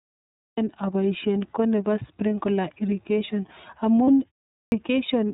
aboisien konebo 'springle' irrigation amun irrigation